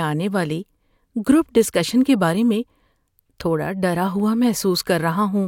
آنے والی group discussion کے بارے میں تھوڑا ڈرا ہوا محسوس کر رہا ہوں۔